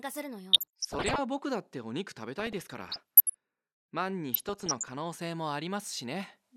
加するのよそりゃ僕だってお肉食べたいですから万に一つの可能性もありますしね